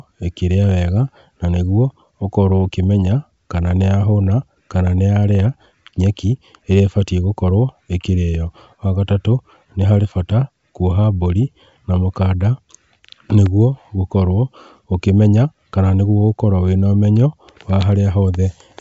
ĩkĩrĩa wega, na nĩguo ũkorwo ũkĩmenya kana nĩyahũna, kana nĩyarĩa nyeki ĩrĩa ĩbatie gũkorwo ĩkĩrĩo. Wagatatũ, nĩharĩ bata kuoha mbũri na mũkanda nĩguo ũkorwo ũkimenya kana nĩguo ũkorwo wĩna ũmenyo, wa harĩa hothe